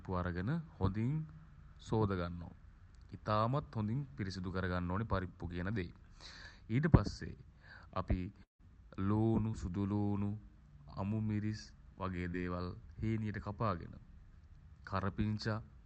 අරගෙන හොඳින් සෝද ගන්නවා. ඉතාමත් හොඳින් පිරිසිදු කරගන්න ඕන පරිප්පු කියන දේ. ඊට පස්සේ අපි ළූණු සුදුළූණු අමු මිරිස් වගේ දේවල් හීනියට කපා ගෙන කරපිංචා